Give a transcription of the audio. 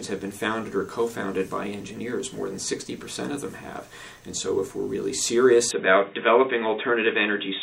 have been founded or co-founded by engineers. More than 60% of them have. And so if we're really serious about developing alternative energy